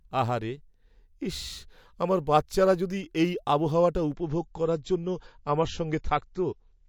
আহারে, ইস, আমার বাচ্চারা যদি এই আবহাওয়াটা উপভোগ করার জন্য আমার সঙ্গে থাকত।